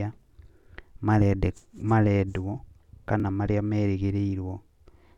marendwo kana marĩa merĩgĩrĩirwo